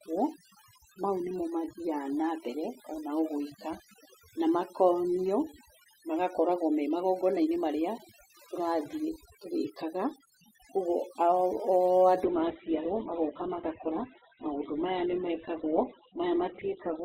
mau nĩmo mathiaga na mbere onao gwĩka na makonio, magakoragwo me magongona-inĩ marĩa tũrathiĩ tũgĩkaga. Kuoguo o andũ magaciarwo, magoka magakora, maũndũ maya nĩmekagwo, maya matiĩkagwo,